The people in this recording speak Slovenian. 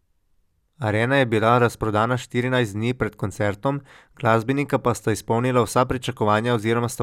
Arena je bila razprodana štirinajst dni pred koncertom, glasbenika pa sta izpolnila vsa pričakovanja oziroma